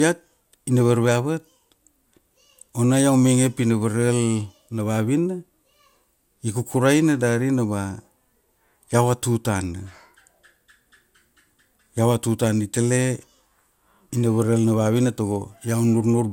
iat ina varve avat, ona iau mainge pina varal na vavina, i kukuraina darina ba iau a tutana, iau a tutana itale ina varal na vavina tago iau nurnur